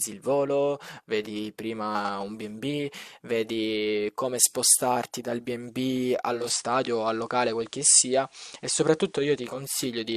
il volo, vedi prima un B&B, vedi come spostarti dal B&B allo stadio o al locale, quel che sia, e soprattutto io ti consiglio di